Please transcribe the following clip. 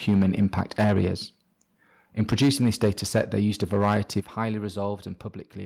human impact areas. In producing this dataset, they used a variety of highly resolved and publicly